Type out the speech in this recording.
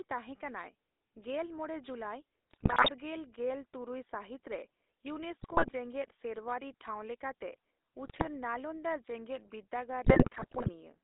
ᱛᱟᱦᱮᱸ ᱠᱟᱱᱟᱭ ᱜᱮᱞ ᱢᱚᱲᱮ ᱡᱩᱞᱟᱭ ᱵᱟᱨᱜᱮᱞ ᱜᱮᱞ ᱛᱩᱨᱩᱭ ᱥᱟᱹᱦᱤᱛ ᱨᱮ ᱤᱭᱱᱮᱥᱠᱳ ᱡᱮᱜᱮᱫ ᱥᱮᱨᱣᱟᱨᱤ ᱴᱷᱟᱣ ᱞᱮᱠᱟᱛᱮ ᱩᱪᱷᱟᱹᱱ ᱱᱟᱞᱚᱱᱫᱟ ᱡᱮᱜᱮᱫ ᱵᱤᱨᱫᱟᱹᱜᱟᱲ ᱨᱮᱱ ᱛᱷᱟᱯᱚᱱᱤᱭᱟᱹ ᱾